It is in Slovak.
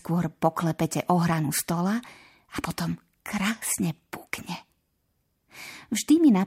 poklepete o hranu stola a potom krásne pukne. Vždy mi